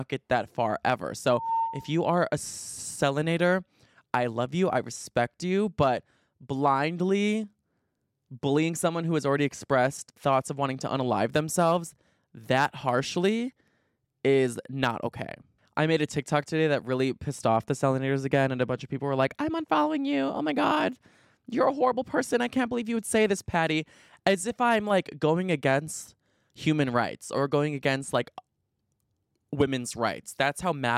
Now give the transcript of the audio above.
get that far ever. So if you are a selenator, I love you, I respect you, but blindly bullying someone who has already expressed thoughts of wanting to unalive themselves that harshly is not okay. I made a TikTok today that really pissed off the Selenators again, and a bunch of people were like, I'm unfollowing you. Oh my God. You're a horrible person. I can't believe you would say this, Patty as if I'm like going against human rights or going against like women's rights. That's how mad